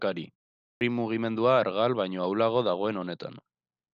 herri mugimendua argal baino ahulago dagoen honetan.